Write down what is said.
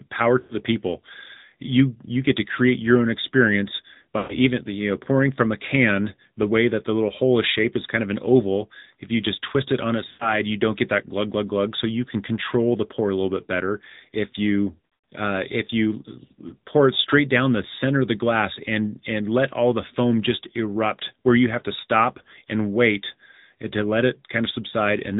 power the people. You you get to create your own experience by even you know pouring from a can the way that the little hole is shaped is kind of an oval if you just twist it on its you don't get that glug glug glug so you can control the pour a little bit better if you uh, if you pour it straight down the center of the glass and and let all the foam just erupt where you have to stop and wait to let it kind of subside and